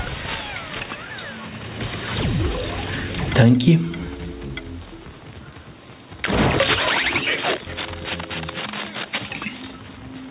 Tanque.